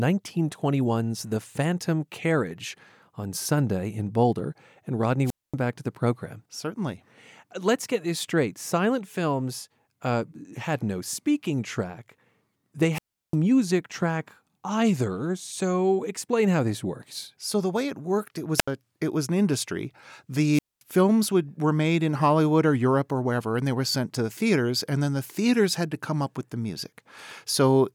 1921's The Phantom Carriage on Sunday in Boulder. And Rodney, back to the program. Certainly. Let's get this straight. Silent films uh, had no speaking track, they music track either. So explain how this works. So the way it worked, it was a it was an industry. The films would were made in Hollywood or Europe or wherever, and they were sent to the theaters, and then the theaters had to come up with the music. So